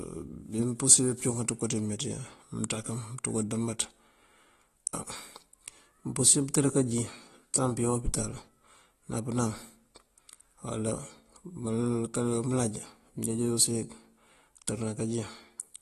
bí mëpursir puţúukan ţuko ţí mëmee ţí mënţákëm ţuko dëbaţ. Á mëmpursir këntër kájin sáŋ këyá opital ná pënam uwala mënká mëlaj kënjeej use këntërëna kájin,